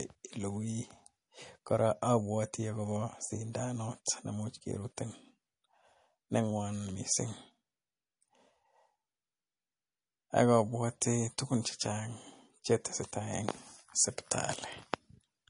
iluguii kora abwati akobo sindanut nemuch kerutin nengwon missing. Ak abwati tugun chechang che tesetai eng sipitali.